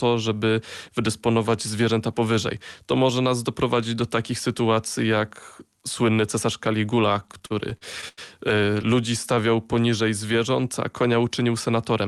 to, żeby wydysponować zwierzęta powyżej. To może nas doprowadzić do takich sytuacji jak słynny cesarz Kaligula, który y, ludzi stawiał poniżej zwierząt, a konia uczynił senatorem.